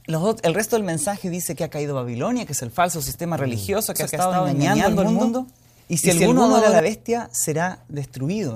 el resto del mensaje dice que ha caído Babilonia, que es el falso sistema mm. religioso que ha estado engañando al mundo. Y si alguno adora a la bestia, será destruido.